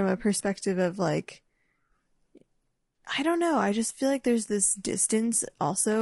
a perspective of like I don't know, I just feel like there's this distance also